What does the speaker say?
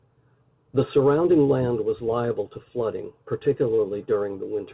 The surrounding land was liable to flooding, particularly during the winter